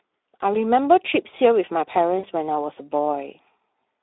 I remember trips here with my parents when I was a boy